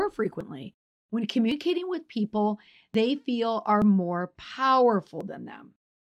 frequently when communicating with people they feel are more powerful than them.